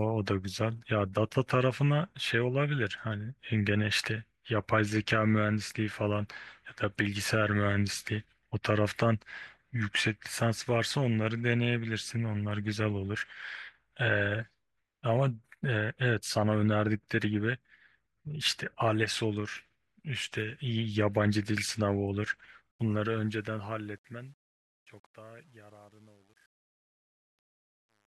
o da güzel. Ya data tarafına şey olabilir hani gene işte yapay zeka mühendisliği falan ya da bilgisayar mühendisliği o taraftan yüksek lisans varsa onları deneyebilirsin. Onlar güzel olur. E, ama e, evet sana önerdikleri gibi işte ALES olur, işte iyi yabancı dil sınavı olur. Bunları önceden halletmen çok daha yararına olur. Aa, Yani